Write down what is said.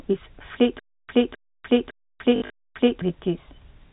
its fleet activities